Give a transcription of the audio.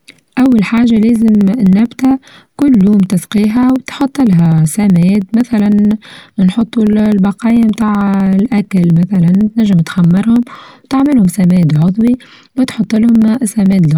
أول حاچة لازم النبتة كل يوم تسقيها وتحط لها سماد مثلا نحطو البقايا بتاع الأكل مثلا تنچم تخمرهم وتعملهم سماد عضوي وتحطلهم السماد